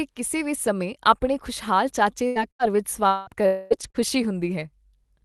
ਕਿਸੇ ਵੀ ਸਮੇਂ ਆਪਣੇ ਖੁਸ਼ਹਾਲ ਚਾਚੇ ਦਾ ਘਰ ਵਿੱਚ ਸਵਾਗਤ ਕਰਨ ਵਿੱਚ ਖੁਸ਼ੀ ਹੁੰਦੀ ਹੈ।